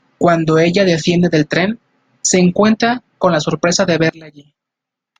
Cuando ella desciende del tren se encuentra con la sorpresa de verle allí.